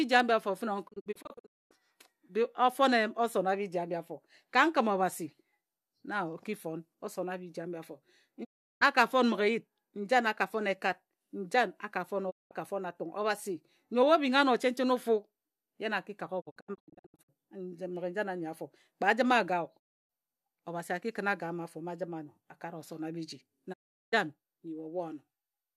biji abi afor ken ofon osona biji abi afor ka nkam obhasi na weh oki fon osona bijiabi afor. aka fon mmighe eyid, njan aka fon ekad, njan akafon aka fon atung. Obhasi ńyo weh obingha anor chen chen ofu ye na aki kak obo ka mmighe njan afor man mmighe njan anyi afor kpe ajima agae obhasi aki kun agae ama afor ma ajima anor akare osona biji na njan nyi owor ano.